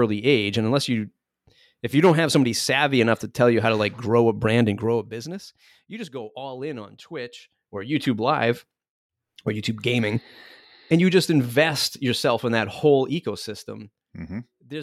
early age and unless you if you don't have somebody savvy enough to tell you how to like grow a brand and grow a business, you just go all in on Twitch or YouTube Live or YouTube Gaming and you just invest yourself in that whole ecosystem. Mm-hmm. There's